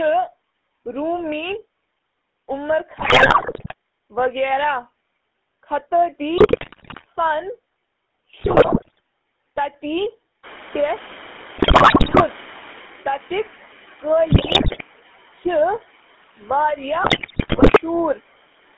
Political position کہِ وجہ سٕتۍ۔ ایرانٕچ ثقافت چِھ قدیم قبل از اسلامی ثقافت تہٕ اسلٲمی ثقافتُک مرکب۔ ایران یمو فن، ادب، شاعری، موسیقی، کھین تہٕ فن تعمیرک اکھ بھرپور ثقافت چُھ بنومُت۔